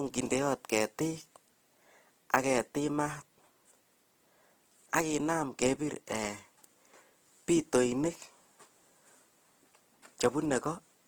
konyogindeot ketik ak ketiim maat ak kinaam kebiir eeh pitoinik chebune koo